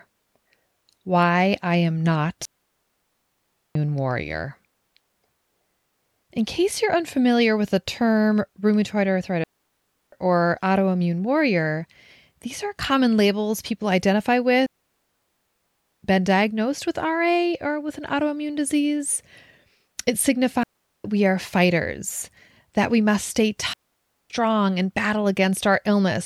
why I am not autoimmune warrior. In case you're unfamiliar with the term rheumatoid arthritis or autoimmune warrior, these are common labels people identify with been diagnosed with RA or with an autoimmune disease. It signifies that we are fighters, that we must stay tough strong and battle against our illness